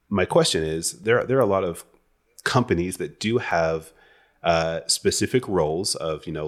my question is there there are a lot of companies that do have uh, specific roles of you know